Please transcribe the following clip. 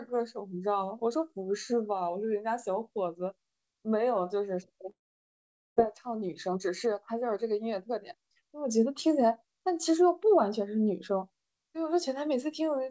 歌手，你知道吗？我说：“不是吧？”我说：“人家小伙子没有，就是说在唱女生，只是他就是这个音乐特点。”我觉得听起来，但其实又不完全是女生。所以我说前台每次听我就